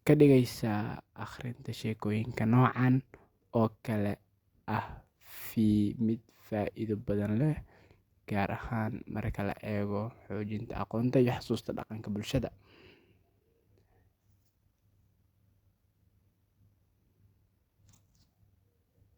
ka dhigaysaa akhrinta sheekooyinka noocan oo kale ah mid faa'iido badan leh, gaar ahaan marka la eego xoojinta aqoonta iyo xusuusta dhaqanka bulshada.